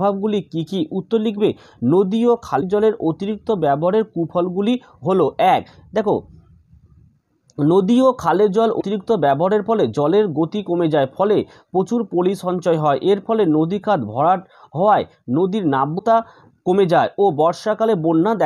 প্রভাবগুলি কি কি উত্তর লিখবে নদী ও খালের জলের অতিরিক্ত ব্যবহারের কুফলগুলি হলো এক দেখো নদী ও খালের জল অতিরিক্ত ব্যবহারের ফলে জলের গতি কমে যায় ফলে প্রচুর পলি সঞ্চয় হয় এর ফলে নদী খাত ভরাট হওয়ায় নদীর নাব্যতা কমে যায় ও বর্ষাকালে বন্যা